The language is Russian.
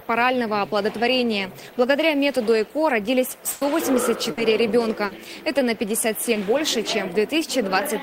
экстракорпорального оплодотворения. Благодаря методу ЭКО родились 184 ребенка. Это на 57 чем больше, чем в 2023.